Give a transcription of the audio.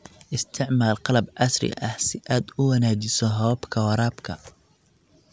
Isticmaal qalab casri ah si aad u wanaajiso hababka waraabka.